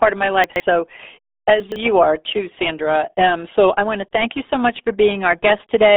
part of my life. So as you are too, Sandra. Um, so I want to thank you so much for being our guest today